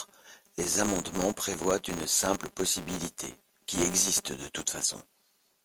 les amendements prévoient une simple possibilité – qui existe de toute façon.